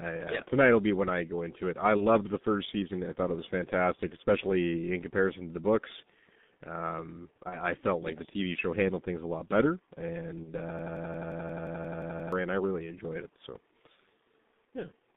I, uh, yeah. tonight will be when I go into it. I loved the first season. I thought it was fantastic, especially in comparison to the books. Um, I, I, felt like yes. the TV show handled things a lot better and uh, and I really enjoyed it. So, yeah,